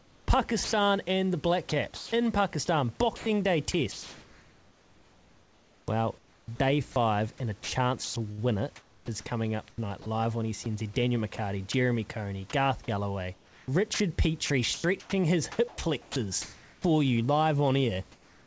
Pakistan and the Black Caps in Pakistan, Boxing Day Test. Well, day five and a chance to win it is coming up tonight live on SNZ. Daniel McCarty, Jeremy Coney, Garth Galloway, Richard Petrie stretching his hip flexors for you live on air.